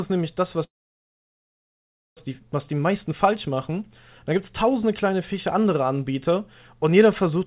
ist nämlich das, was die, was die meisten falsch machen. Da gibt es tausende kleine Fische, anderer Anbieter und jeder versucht